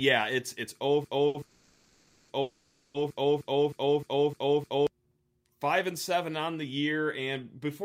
yeah, it's it's over, Five and seven on the year, and before